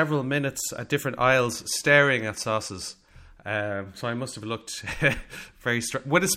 minutes at different aisles staring at sauces. Um, so I must have looked very with a